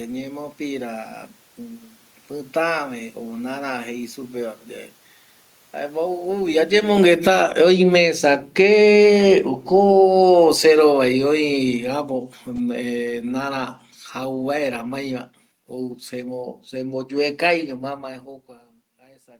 ñemopira pitaave o narä jei supe va yae jaema ou vi añemongueta oimeesa keee o kooo serovai oï narä jauvaerama oïva se mo yeucaiñoma aesa